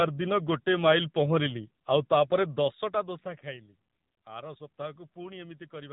ଦିନ ଗୋଟେ ମାଇଲ ପହଁରିଲି ଆଉ ତା'ପରେ ୧୦ଟା ଦୋସା ଖାଇଲି । ଆର ସପ୍ତାହକୁ ପୁଣି ଏମିତି କରିବାକୁ